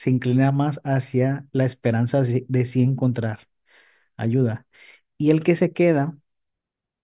se inclina más hacia la esperanza de sí, de sí encontrar ayuda. Y el que se queda